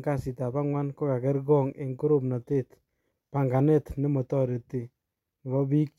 kasitab agwan kokager'ngok eng koromnotet panganet nemotoreti nebo bik